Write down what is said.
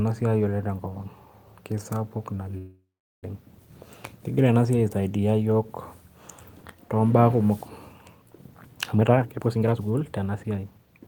eena siai oleng tenkop ang'. Keisapuk naleng. Kegira eea siai aisaidia iyiok tombaa kumokamuu etaa kepuo sii inkera sukuul teena siai.